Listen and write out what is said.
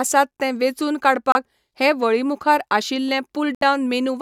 आसात तें वेचून काडपाक हे वळी मुखार आशिल्लें पुलडावन मेनू